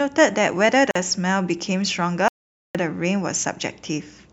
noted that whether the smell became stronger the rain was subjective